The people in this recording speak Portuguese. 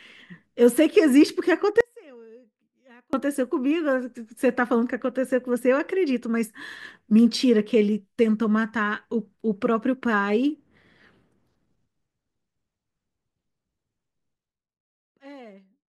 eu sei que existe porque aconteceu. Aconteceu comigo, você tá falando que aconteceu com você, eu acredito, mas mentira que ele tentou matar o, o próprio pai. É.